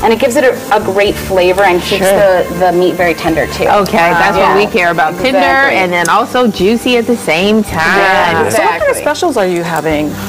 and it gives it a, a great flavor and keeps sure. the the meat very tender too. Okay, wow. that's yeah. what we care about, exactly. tender and then also juicy at the same time. Yeah, exactly. So what kind of specials are you having?